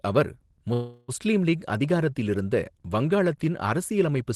அவர் முஸ்லீம் லீக் அதிகாரத்தில் இருந்த வங்காளத்தின் அரசியலமைப்பு